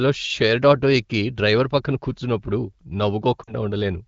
Shared ఆటోలో ఎక్కి driver పక్కన కూర్చున్నప్పుడు నవ్వుకోకుండా ఉండలేను.